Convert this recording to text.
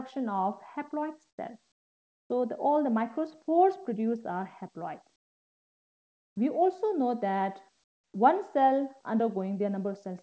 production of haploid cell. So the, all the microspores produced are haploid. We also know that one cell undergoing, there are number of cells